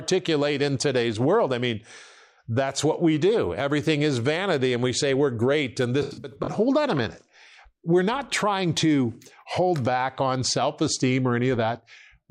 articulate in today's world. I mean, that's what we do. Everything is vanity, and we say we're great and this, but, but hold on a minute. We're not trying to hold back on self esteem or any of that.